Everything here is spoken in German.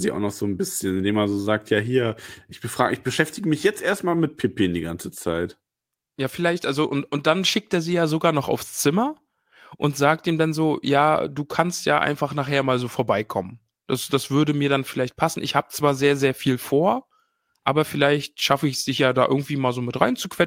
auch noch so ein bisschen, indem er so sagt, ja hier, ich befrage, ich beschäftige mich jetzt erstmal mit Pippin die ganze Zeit. Ja, vielleicht, also, und, und dann schickt er sie ja sogar noch aufs Zimmer und sagt ihm dann so, ja, du kannst ja einfach nachher mal so vorbeikommen. Das, das würde mir dann vielleicht passen. Ich habe zwar sehr, sehr viel vor, aber vielleicht schaffe ich es sicher, ja da irgendwie mal so mit reinzuquetschen